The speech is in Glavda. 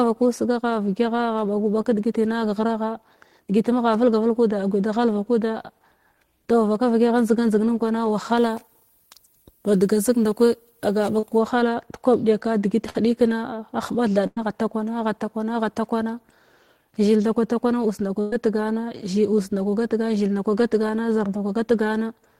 vakusagagha vegyagha agha ɓaga bag kedigiti nag ghragha aguya da ghalg vakuda toh aguya da ghalg vakuda toh vakvaki agha njdiga njdig nin kwana wahala badga zig nda kwi ɗekka degit hedikina ahɓa tha agha takwana agha takwna agha takwana zhil nda kwa takwana us nda kwa gat gana zhil-us us ndakwa gat gana zarh nda kwa gat gana